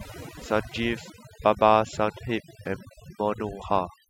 Sanjeev Babasaheb and Manohar